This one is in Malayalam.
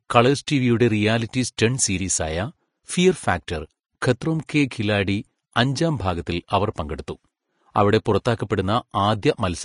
കളേഴ്സ് ടിവിയുടെ റിയാലിറ്റി സ്റ്റണ്ട് സീരീസായ ഫിയർ ഫാക്ടർ, ഖത്രോം കെ ഖിലാഡി അഞ്ചാം ഭാഗത്തിൽ അവർ പങ്കെടുത്തു, അവിടെ പുറത്താക്കപ്പെടുന്ന ആദ്യ